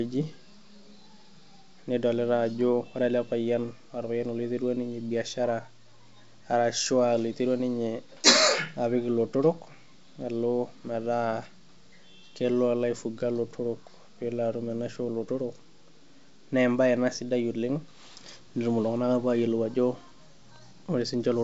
nidolita ajo ore elepayian na oltungani oiterua ninye biashara arashu a laiterua ninye apik ilotorok alo metaa kelo alo ai fuga lotorok pelo atum enaisho olotorok nembae ena sidai oleng, nepuo ltunganak ayiolou ajo ore sininche